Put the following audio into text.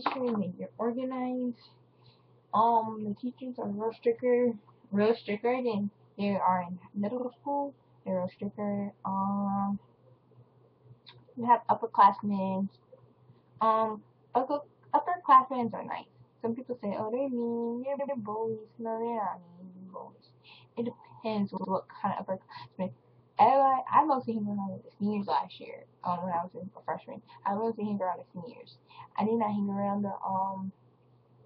sure that you're organized. Um, the teachers are real stricter, real stricter than they are in middle school. They're real stricter. Um, you have upperclassmen. Um, upper upperclassmen are nice. Some people say, oh, they're mean, they're bullies. No, they're not mean bullies. It depends what kind of upperclassmen I I mostly hang around when I was last year. Um, when I was a freshman, I mostly hang around the seniors. I did not hang around the um.